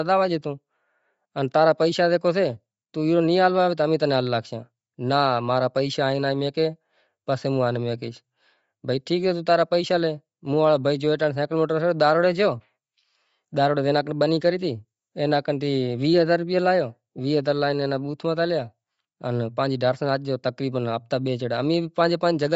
ہوئیے مطلب زکو زیں ناں زانڑو ہوئے زے ناں حکم تھے گاڈی میں زائے گاڈی اسٹارٹ کرے تقریبن باراں ساڈھاں